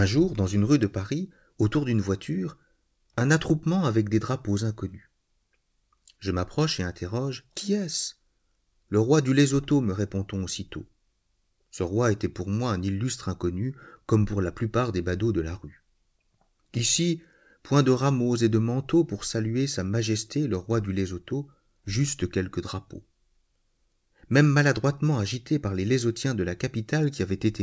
jour, dans une rue de Paris, autour d'une voiture, un attroupement avec des drapeaux inconnus. Je m'approche et interroge Qui est-ce Le roi du Lesotho, me répond-on aussitôt. Ce roi était pour moi un illustre inconnu, comme pour la plupart des badauds de la rue. Ici, point de rameaux et de manteaux pour saluer Sa Majesté le roi du Lesotho, juste quelques drapeaux. Même maladroitement agité par les Lésotiens de la capitale qui avaient été